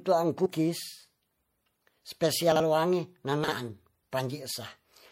kukis spesial wange na'naan panji'sah